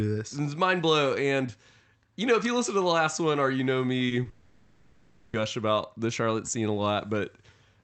do this. It's mind blow, and you know, if you listen to the last one or you know me gush about the Charlotte scene a lot, but